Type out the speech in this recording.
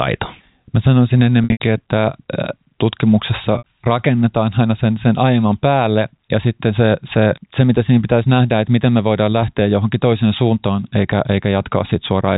taito? Mä sanoisin ennemminkin, että tutkimuksessa rakennetaan aina sen, sen aiemman päälle ja sitten se, se, se, mitä siinä pitäisi nähdä, että miten me voidaan lähteä johonkin toiseen suuntaan eikä, eikä jatkaa sit suoraan